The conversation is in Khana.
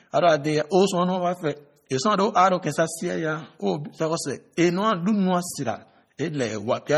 a lua dee o sua nu a fɛ sor a lo aa lo kèn sa si ali o bip sa kɔsck e nor a li mi a sira é lɛɛ wa pya